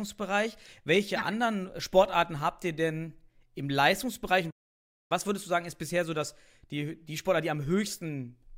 Leistungsbereich. Welche ja. anderen Sportarten habt ihr denn im Leistungsbereich und was würdest du sagen, ist bisher so dass die, die Sportart, die am höchsten